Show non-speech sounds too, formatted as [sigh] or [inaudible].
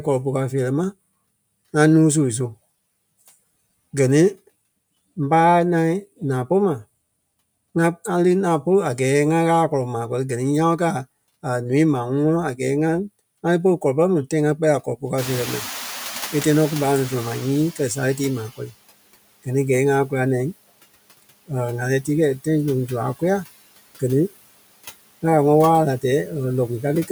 kɔlɔ puu kao feerɛ ma, ŋá nuu su soŋ. Gɛ ni ḿbaa ŋaŋ naa pôlu ma ŋa- ŋa lí ŋaŋ polu a gɛɛ ŋá Ɣâla kɔlɔ maa kɔri gɛ ni ńyãa ɓe kaa [hesitation] ǹúui maa ŋuŋ ŋɔnɔ a gɛɛ ŋa ŋá li polu kɔlɔ pɔrɔŋ mu tãi ŋa kpɛɛ la kɔlɔ puu káo feerɛ ma. E tɛɛ nɔ kú marâŋ nuu tɔnɔ ma nyii kɛ̀ sale tii maa kɔri. Gɛ ni gɛɛ na kula naa [hesitation] ŋa lɛ́ɛ tii kɛi tãi su loŋ sui a kôyaa gɛ ni Ɣâla e ŋɔnɔ wála-wala laa tɛɛ [hesitation] lɔku ka ti